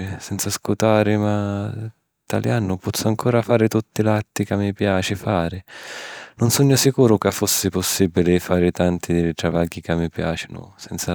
Senza ascutari ma taliannu pozzu ancora fari tutti l'arti ca mi piaci fari. Nun sugnu sicuru ca fussi possìbili fari tanti di li travagghi ca mi piàcinu senza